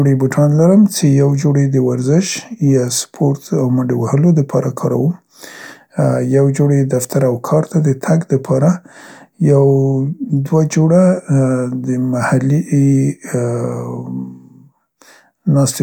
جوړې بوټان لرم، څې یو جوړ یې د ورزش یا سپورت او منډې وهلو دپاره کاروم، ا، یو جوړ یې دفتر او کار ته د تګ دپاره ، یو، دوه جوړه د محلي، ا م، ناستې